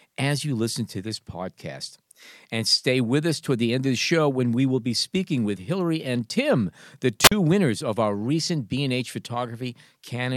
as you listen to this podcast. And stay with us toward the end of the show when we will be speaking with Hillary and Tim, the two winners of our recent B&H Photography Canon